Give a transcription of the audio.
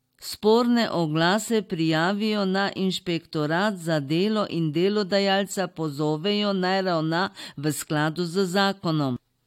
Sporne oglase prijavijo na inšpektorat za delo in delodajalca pozovejo, naj ravna v skladu z zakonom.